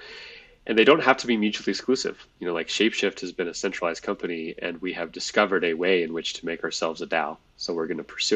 and they don't have to be mutually exclusive you know like shapeshift has been a centralized company and we have discovered a way in which to make ourselves a dao so we're going to pursue